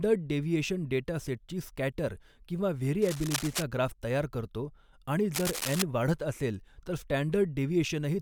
deviation डेटासेटची scatter किंवा व्हेरीऍबिलिटीचा ग्राफ तयार करतो आणि जर एन वाढत असेल तर स्टॅंडर्ड डेव्हिएशनही